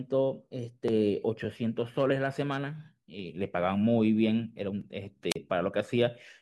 momento este, 800 soles la semana, y le pagaban muy bien, era un, este, para lo que hacía.